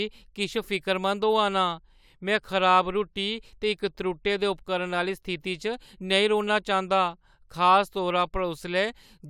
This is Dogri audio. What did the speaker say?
किश फिकरमंद होआ नां; में खराब रुट्टी ते इक त्रुट्टे दे उपकरण आह्‌ली स्थिति च नेईं रौह्‌ना चांह्‌दा, खास तौरा पर उसलै